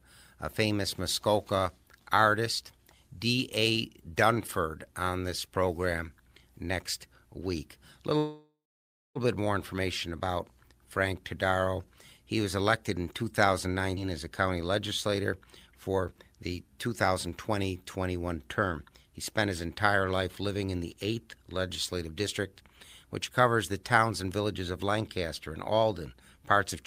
a famous Muskoka artist, D.A. Dunford, on this program next week. A little bit more information about Frank Todaro. He was elected in 2019 as a county legislator for the 2020 21 term. He spent his entire life living in the 8th Legislative District which covers the towns and villages of Lancaster and Alden, parts of